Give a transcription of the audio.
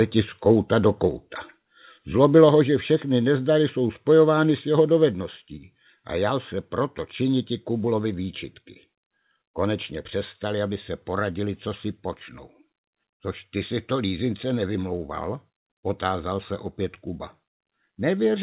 z kouta do kouta. Zlobilo ho, že všechny nezdary jsou spojovány s jeho dovedností a jal se proto činiti Kubulovi výčitky. Konečně přestali, aby se poradili, co si počnou. Což ty si to lízince nevymlouval? Otázal se opět Kuba. Nevěřila